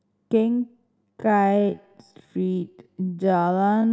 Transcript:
Keng Kiat Street Jalan